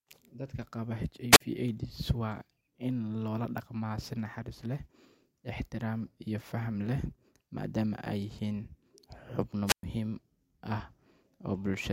Dadka qaba HIV/AIDS waa in loola dhaqmaa si naxariis leh, ixtiraam iyo faham leh, maadaama ay yihiin xubno muhiim ah oo bulshada